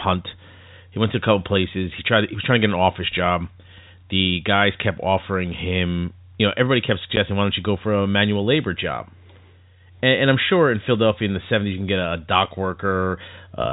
hunt. He went to a couple places. He tried. He was trying to get an office job. The guys kept offering him. You know, everybody kept suggesting, "Why don't you go for a manual labor job?" And, and I'm sure in Philadelphia in the '70s, you can get a dock worker,